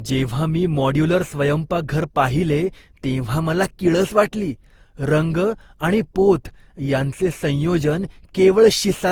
जेव्हा मी मॉड्यूलर स्वयंपाकघर पाहिले तेव्हा मला किळस वाटली. रंग आणि पोत यांचे संयोजन केवळ शिसारी